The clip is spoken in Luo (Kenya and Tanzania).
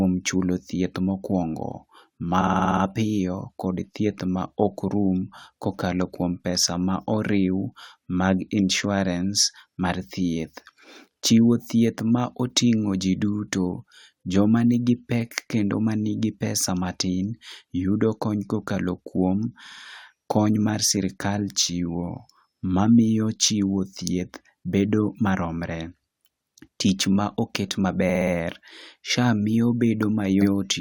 kuom chulo thieth mokwongo mapiyo , kod thieth ma ok rum kokalo kuom pesa ma oriw mag insurance mar thieth. Chiwo thieth ma oting'o jii duto joma nigi pek kendo manigi pesa matin yudo kony kokalo kuom kony mar sirikal chiwo mamiyo chiwo thieth bedo maromre .Tich ma oket maber : SHA miyo obedo mayot